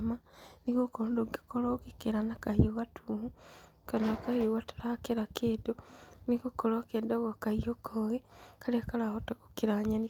nĩgũkorwo ndũngĩkorwo ũgĩkera na kahiũ gatuhu, kana kahiũ gatarakera kĩndũ, nĩgũkorwo kendagwo kahiũ kogĩ, karĩa karahota gũkera nyeni